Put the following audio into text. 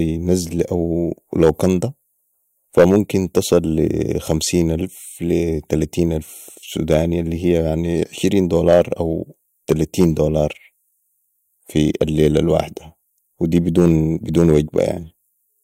نزل او لوكنده فمونكن تصل لي خمسين ألف لي تلتين ألف سوداني الي هيا يعني عشرين دولار او تلتين دولار في اليله الواحده ودي بدون وجبه يعني